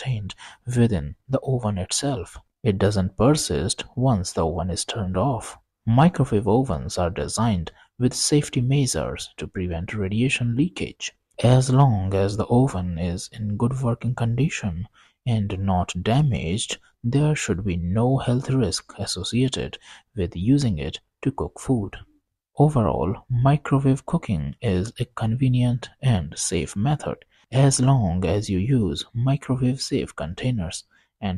contained within the oven itself, it doesn't persist once the oven is turned off. Microwave ovens are designed with safety measures to prevent radiation leakage. As long as the oven is in good working condition and not damaged, there should be no health risk associated with using it to cook food. Overall, microwave cooking is a convenient and safe method as long as you use microwave safe containers and